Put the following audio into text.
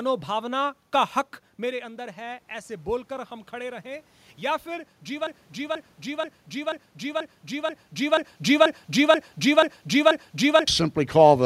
मनोभावना का हक मेरे अंदर है ऐसे बोलकर हम खड़े रहें या फिर जीवन just simply call